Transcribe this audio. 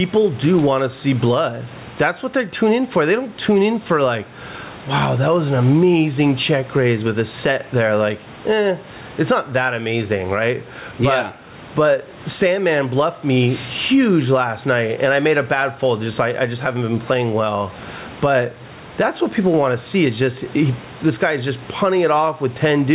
people do want to see blood. That's what they tune in for. They don't tune in for like, wow, that was an amazing check raise with a set there. Like, eh, it's not that amazing, right? But, yeah. But Sandman bluffed me huge last night, and I made a bad fold. Just I, I just haven't been playing well. But that's what people want to see is just he, this guy is just punting it off with ten